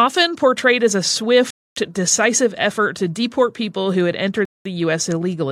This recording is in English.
often portrayed as a swift, decisive effort to deport people who had entered the U.S. illegally.